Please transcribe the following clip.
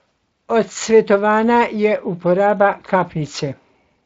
Odsvetovana je uporaba kapnice.